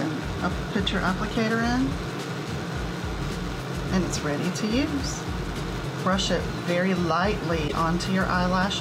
put your applicator in and it's ready to use. Brush it very lightly onto your eyelashes